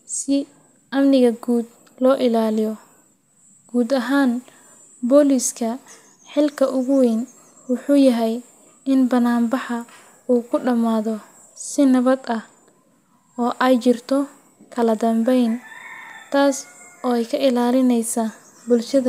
si amniga guud loo ilaaliyo. Guud ahaan, booliska xilka ugu weyn wuxuu yahay in bannaanbaxa uu ku dhammaado si nabad ah oo ay jirto kala dambeyn, taas oo ka ilaalinaysa bulshada